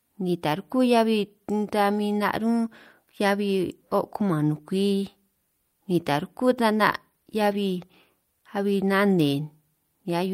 ni ta rukú heabi ta min 'na' rún heabi o' kuman nukwi ni ta rukú tan 'na' heabi abi nane ni ahiu